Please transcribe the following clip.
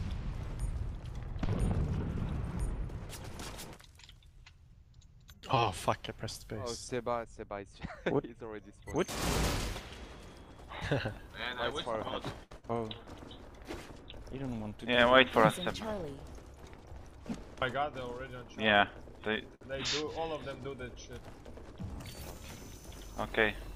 Oh fuck, I pressed space. Oh, Seba, Seba is what? he's already spawned. What? Man, I was spawned. Oh. You don't want to. Yeah, wait for us, Seba. Charlie. I got they already on Charlie. Yeah, they. They do, all of them do that shit. Okay.